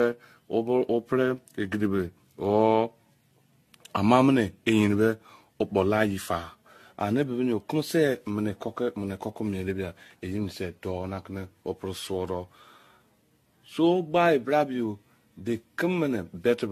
di or pre egidibe or ama ne eyerin be okpko layefa ane be ke me se mene ko ko mien a bia ezine se do ne wo pre so do so gba e bra emi be kemi ne be te